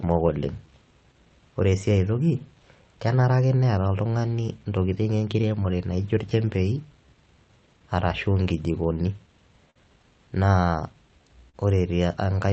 kumok oleng. Ore sii ai toki kenare ake neeta oltung`ani ntokitin enkiremore naijo nchembei arashu nkijikoni. Naa ore sii enkae